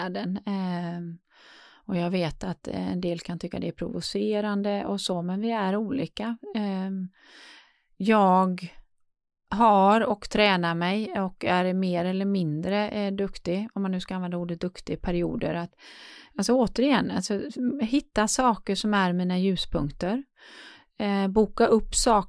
världen. Eh, och jag vet att eh, en del kan tycka det är provocerande och så, men vi är olika. Ehm, jag har och tränar mig och är mer eller mindre eh, duktig, om man nu ska använda ordet duktig, perioder. Att, alltså återigen, alltså, hitta saker som är mina ljuspunkter. Eh, boka upp saker